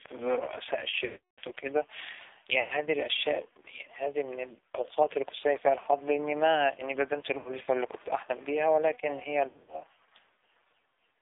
الشغلات، متقنتها الحمد لله ونجحت فيها، اا- ليش حبيتها هكذا أظن إن دماغى شوى علمية، مانى أهوى الحفظ، لا